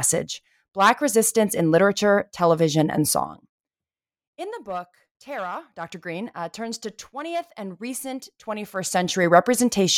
Passage Black Resistance in Literature, Television, and Song. In the book, Tara, Dr. Green, uh, turns to 20th and recent 21st century representations